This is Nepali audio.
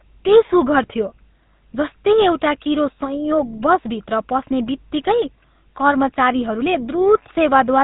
निकै सुघ्घर थियो, जस्तै एउटा किरो संयोगवश भित्र पस्ने बित्तिकै कर्मचारीहरूले द्रुत सेवाद्वारा